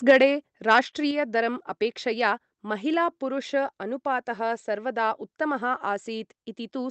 राष्ट्रिय दरम् अपेक्षया महिला पुरुष अनुपातः सर्वदा उत्तमः आसीत् इति तु